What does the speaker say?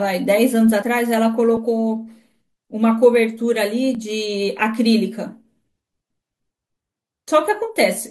vai, 10 anos atrás, ela colocou uma cobertura ali de acrílica. Só que acontece,